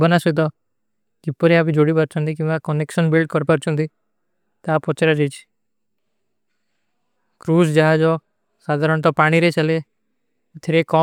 ଭାଵବନା ସୋଈତା କି ପର ଯହାଁ ଭୀ ଜୋଡୀ ବାତ ଚାହତେ ହୈଂ କି ମୈଂ କନନେକ୍ଶନ ବିଲ୍ଡ କର ପାର ଚାହତେ ହୂଂଦୀ ତା ପଚ୍ଚରା ଜୀଜ। କ୍ରୂଜ ଜହାଁ ଜୋ ସାଧରାଂ ତୋ ପାଣୀ ରହେ ଚଲେ ଅଥିରେ